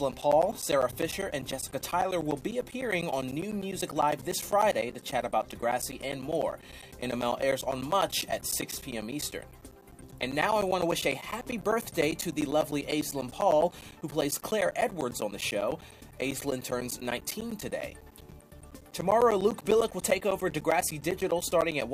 Paul, Sarah Fisher, and Jessica Tyler will be appearing on New Music Live this Friday to chat about Degrassi and more. NML airs on Much at 6 p.m. Eastern. And now I want to wish a happy birthday to the lovely Aislinn Paul, who plays Claire Edwards on the show. Aislinn turns 19 today. Tomorrow, Luke Bilyk will take over Degrassi Digital starting at